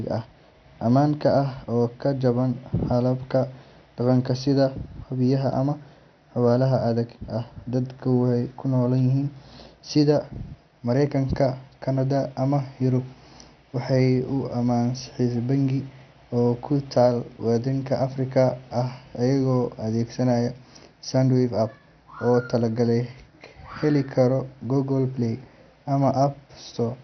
ah, ammaan ah, oo ka jaban hababka dhaqanka sida bangiyada ama xawaaladaha caadiga ah. Dadka ku nool dalal sida Maraykanka, Kanada, ama Yurub waxay u diri karaan lacag toos ah mobile money ama xisaab bangi oo ku taal waddan Afrikaan ah iyagoo adeegsanaya Sendwave app oo laga heli karo Google Play ama App Store.